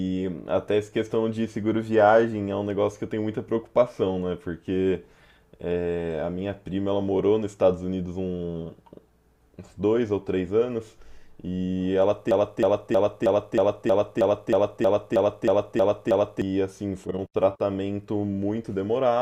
até essa questão de seguro viagem é um negócio que eu tenho muita preocupação, né? Porque é, a minha prima, ela morou nos Estados Unidos um, uns dois ou três anos e ela teve e assim foi um tratamento muito demorado,